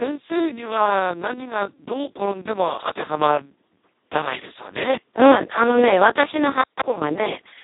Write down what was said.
先生には何がどう転んでも当てはまらないですわね。うん、あのね、私の母がね、